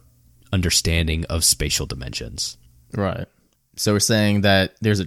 understanding of spatial dimensions. Right. So we're saying that there's a